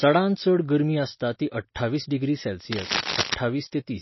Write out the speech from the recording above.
चडांत चड गरमी आसता ती अठ्ठावीस डिग्री सॅल्सियस, अठ्ठावीस ते तीस.